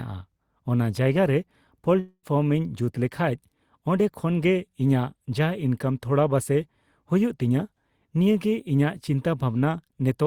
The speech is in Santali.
ᱢᱮᱱᱟᱜᱼᱟ ᱚᱱᱟ ᱡᱟᱭᱜᱟᱨᱮ ᱯᱚᱞᱴᱨᱤ ᱯᱷᱟᱨᱢ ᱤᱧ ᱡᱩᱛᱞᱮᱠᱷᱟᱡ ᱚᱸᱰᱮᱠᱷᱚᱡᱜᱤ ᱤᱧᱟᱜ ᱡᱟ ᱤᱱᱠᱟᱢ ᱛᱷᱚᱲᱟ ᱵᱟᱥᱮᱜ ᱦᱩᱭᱩᱜ ᱛᱤᱧᱟ ᱱᱤᱭᱟᱹᱜᱤ ᱤᱧᱟᱜ ᱪᱤᱱᱛᱟ ᱵᱷᱟᱵᱱᱟ ᱱᱮᱛᱚᱜ